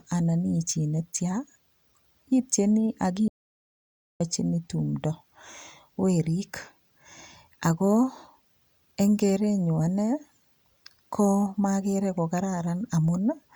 anan iichi netya itieni akikere keyachini tumdo werik Ako eng kerenyu ane ko magere ko kararan amun